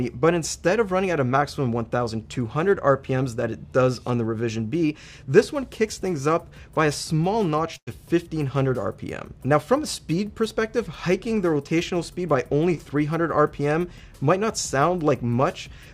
but instead of running at a maximum 1,200 RPMs that it does on the revision B, this one kicks things up by a small notch to 1,500 RPM. Now from a speed perspective, hiking the rotational speed by only 300 RPM RPM might not sound like much,